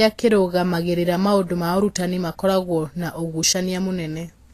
kĩrũgamagĩrĩra maũndũ ma ũrutani makoragwo na ũgucania mũnene.'